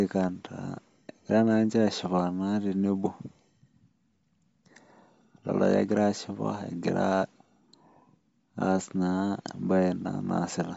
ashipa tenebo adol ake egira ashipa egirabaas embae naasita